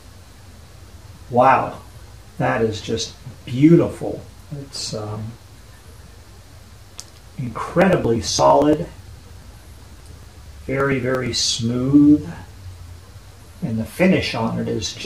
Wow, that is just beautiful. It's um, incredibly solid very, very smooth. And the finish on it is